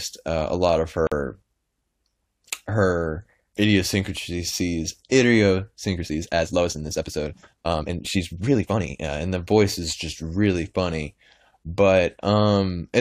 uh, a lot of her her idiosyncrasies, idiosyncrasies as Lois in this episode, um, and she's really funny, uh, and the voice is just really funny. But um, it's